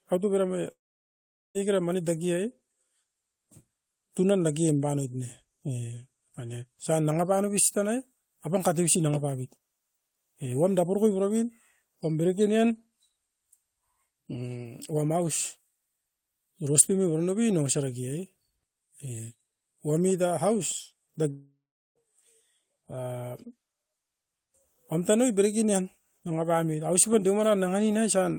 autu baram noi minikera manit daki ai, tunan dakim banoit ne,e maniat osan nanga pan oupis tanai apan katu'isi nanga pauit. E wan da porokoi purapin omberokin uan mm wam aus irostim e bunobin no osa reki ai. E wamit a haus dakiri a amtan oi beriki nian nanga panui ausipan deomaran nanga ni na osan,